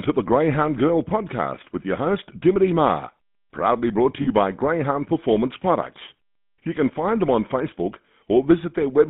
to the Greyhound Girl podcast with your host, Dimity Ma. Proudly brought to you by Greyhound Performance Products. You can find them on Facebook or visit their